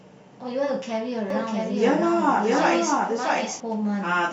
oh you want to carry around is it mine is at home one